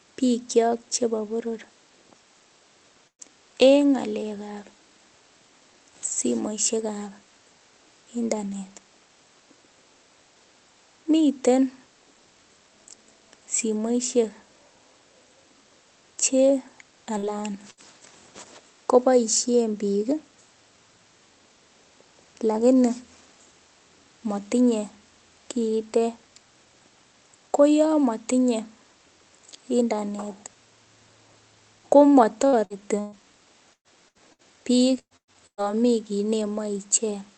bikyok chebo boror en ng'alek ab simoisiek ab internet miten simoisiek che alan koboisien biik lakini motinye kiitet ko yon motinye internet komotoreti biik yon mii kit nemoe icheng